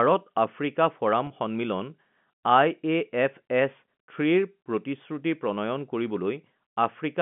Bharat Africa forum সন্মিলন IAFS III ৰ প্ৰতিশ্ৰুতি প্ৰণয়ন কৰিবলৈ আফ্ৰিকাত